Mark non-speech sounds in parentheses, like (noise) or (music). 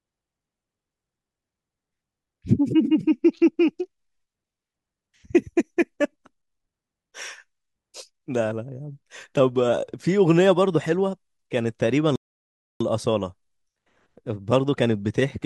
(laughs) لا لا يا عم طب آه، في أغنية برضه حلوة كانت تقريبا لأصالة برضه كانت بتحكي